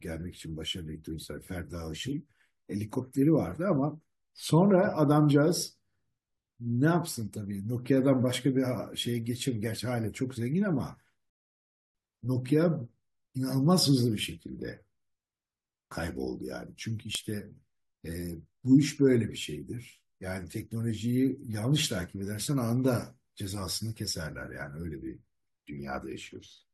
gelmek için başarılı elektronisyen Ferda Işık'ın helikopteri vardı ama sonra adamcağız ne yapsın tabii Nokia'dan başka bir ha- şeye geçim gerçi hala çok zengin ama Nokia inanılmaz hızlı bir şekilde kayboldu yani. Çünkü işte e, bu iş böyle bir şeydir. Yani teknolojiyi yanlış takip edersen anında cezasını keserler yani öyle bir dünyada yaşıyoruz.